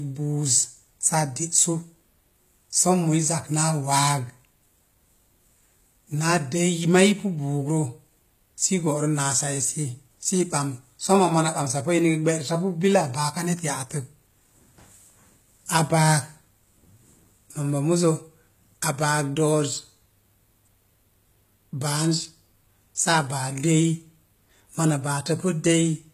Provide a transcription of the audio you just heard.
buuz saa digsu. Sommo i zak naa waag naa dei maa ipu buugrə sə i go̱'rə naasa esi sii ɓams. Somo mona ɓamsapu eni so̱ gə gbe'rəsapa bilaa baaka net ya'attək. A baak nomba muzo, a baak do̱'o̱z baanz saa baa de̱i. Mona baatəpu de̱i,